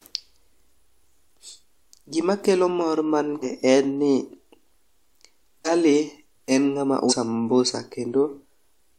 Gima kelo mor man en ni jalni en ng'ama sambusa kendo